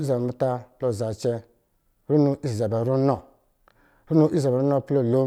ɔsɔ̄ zabɛ muta plɔ zacɛ, runo ɔsɔ̄ zabɛ runɔ, runo ɔsɔ̄ zabɛ runɔ plɔ lon,